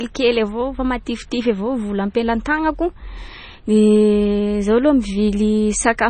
kelikely avao, fa matifitify avao vola am-pelatagnako, de zaho loha mivily sakafo